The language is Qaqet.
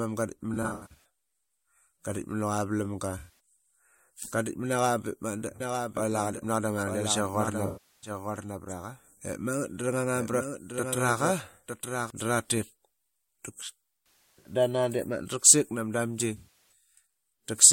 mam qaditkmnaqa. qadtk mnluqa mavlamga. qaditkmnaqa bep magat da quela qatitki mnaqa dama rlngaris i qa quarl Dep magat drnganga bratraqa dratit. taksik nama damgi